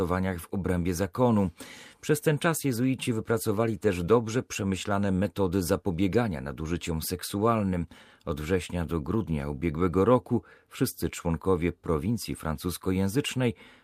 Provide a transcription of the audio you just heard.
w obrębie zakonu. Przez ten czas jezuici wypracowali też dobrze przemyślane metody zapobiegania nadużyciom seksualnym. Od września do grudnia ubiegłego roku wszyscy członkowie prowincji francuskojęzycznej